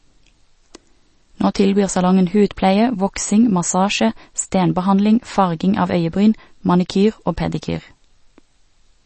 Nå tilbyr salongen hudpleie, voksing, massasje, stenbehandling, farging av øyebryn, manikyr og pedikyr.